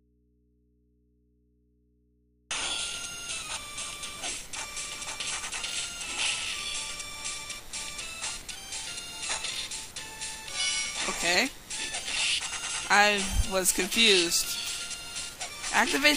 Okay. I was confused. Activate